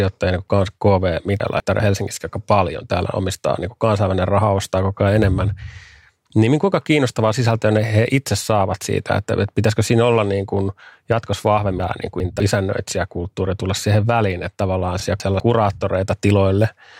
niin kans KV-mittareilla Helsingissä aika paljon, täällä omistaa niin kuin kansainvälinen raha ostaa koko ajan enemmän, niin kuinka kiinnostavaa sisältöä ne he itse saavat siitä, että, että pitäisikö siinä olla niin kuin jatkossa vahvemmin tämä niin kuin isännöitsijäkulttuuri tulla siihen väliin, että tavallaan sellaisia kuraattoreita tiloille –